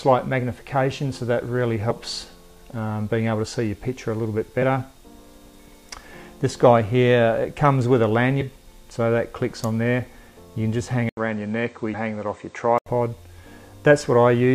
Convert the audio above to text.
slight magnification, so that really helps um, being able to see your picture a little bit better. This guy here, it comes with a lanyard, so that clicks on there. You can just hang it around your neck or you hang that off your tripod. That's what I use.